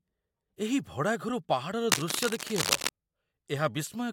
ଏହି ଭଡ଼ା ଘରୁ ପାହାଡ଼ର ଦୃଶ୍ୟ ଦେଖିହେବ । ଏହା ବିସ୍ମୟକର!